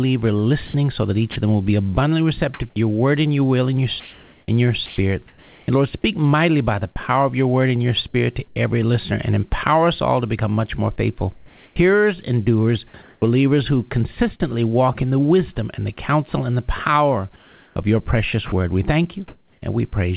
believer listening, so that each of them will be abundantly receptive to your word and your will and your, and your spirit. And Lord, speak mightily by the power of your word and your spirit to every listener and empower us all to become much more faithful hearers and doers, believers who consistently walk in the wisdom and the counsel and the power of your precious word. We thank you and we praise